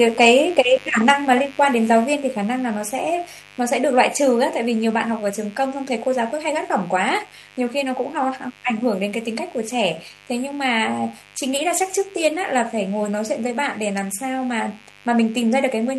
cái cái khả năng mà liên quan đến giáo viên thì khả năng là nó sẽ nó sẽ được loại trừ á tại vì nhiều bạn học ở trường công xong thầy cô giáo cứ hay gắt gỏng quá. Nhiều khi nó cũng học, ảnh hưởng đến cái tính cách của trẻ. Thế nhưng mà chị nghĩ là chắc trước tiên á là phải ngồi nói chuyện với bạn để làm sao mà mà mình tìm ra được cái nguyên